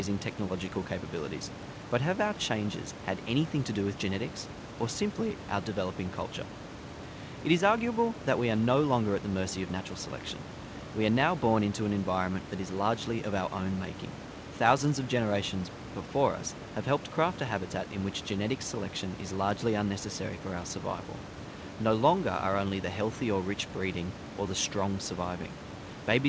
technological capabilities. But have our changes had anything to do with genetics, or simply our developing culture? It is arguable that we are no longer at the mercy of natural selection. We are now born into an environment that is largely of our own making, thousands of generations before us have helped craft a habitat in which genetic selection is largely unnecessary for our survival. No longer are only the healthy or rich breeding or the strong surviving. Babies